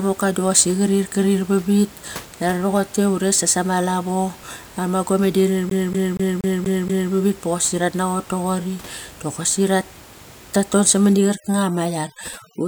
lavoka doqosi qarir vavit, yare roqote ures ias ama lavo, ama gome di ririr vavit boqosi rat naqot toqori. Doqosi rat ton samani qarkanga ama yar utoman saram da butu galam